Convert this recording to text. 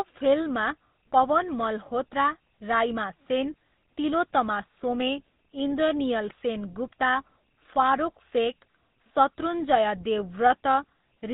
फिल्ममा पवन मल्होत्रा, राइमा सेन, तिलोत्तमा सोमे, इन्द्रनियल सेनगुप्ता, फारोक सेख, शत्रुञ्जय देवव्रत,